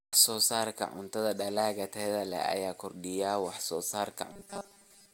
Wax-soo-saarka cuntada Dalagga tayada leh ayaa kordhiya wax-soo-saarka cuntada.